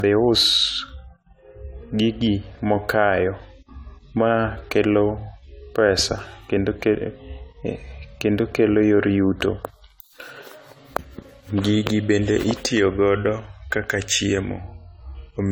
bi us gigi mokayo ma kelo pesa kendo ke kendo kelo yor yuto. Gigi bende itiyo godo kaka chiemo